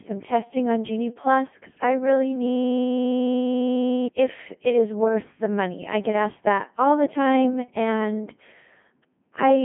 some testing on Genie Plus because I really need if it is worth the money. I get asked that all the time, and